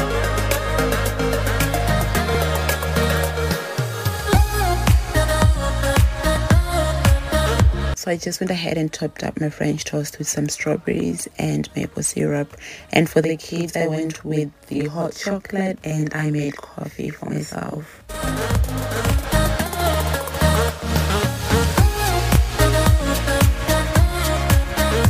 So I just went ahead and topped up my French toast with some strawberries and maple syrup. And for the kids, I went with the hot chocolate and I made coffee for myself.